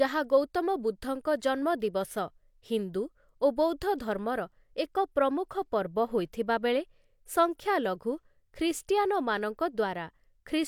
ଯାହା ଗୌତମ ବୁଦ୍ଧଙ୍କ ଜନ୍ମ ଦିବସ, ହିନ୍ଦୁ ଓ ବୌଦ୍ଧ ଧର୍ମର ଏକ ପ୍ରମୁଖ ପର୍ବ ହୋଇଥିବାବେଳେ, ସଂଖ୍ୟାଲଘୁ ଖ୍ରୀଷ୍ଟିଆନମାନଙ୍କ ଦ୍ଵାରା